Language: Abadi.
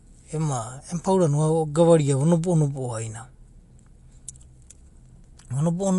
emu emu paurana o’gavaria va, onoba’o nobo’o ainiava, o’nobo’o